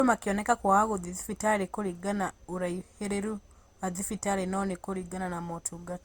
makĩoneka kwaga gũthiĩ thibitarĩ kũringana ũraihĩrĩru wa thibitarĩ no nĩ kũringana na motungata